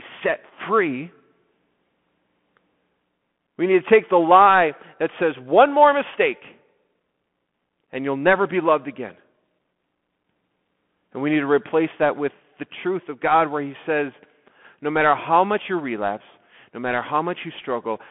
set free we need to take the lie that says one more mistake and you'll never be loved again. And we need to replace that with the truth of God where He says, no matter how much you relapse, no matter how much you struggle,